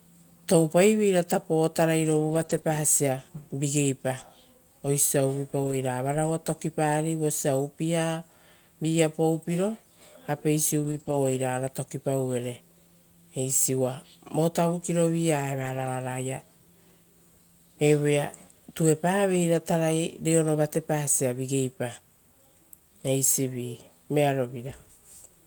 Tuepaveira o tarai rovu vatepasia vigeipa, oisio osia uvuioauei ra varaua tokipari vosia upia vi-ia poupiro. Apeisi uvuipauei ra ora tokipauvere. Eisi uva votavukiro vi-ia evara oaraia evoea tuepaveira vigeipa tarai reoro vatepasia. Eisivi vearovira.